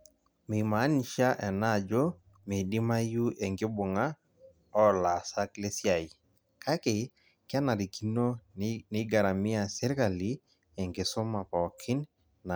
Meimaanisha ena ajo meidimayu enkibung'a oolaasak lesiai, kake kenarikino neigaramia sirkali enkisuma pookin